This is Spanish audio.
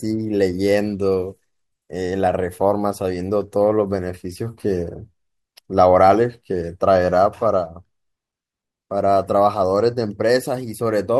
así leyendo eh, la reforma, sabiendo todos los beneficios que, laborales que traerá para, para trabajadores de empresas y sobre todo